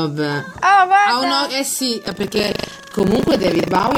vabbè. Oh, guarda. Ha un eh sì, perché Comunque David Bowie